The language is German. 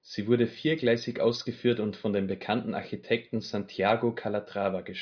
Sie wurde viergleisig ausgeführt und von dem bekannten Architekten Santiago Calatrava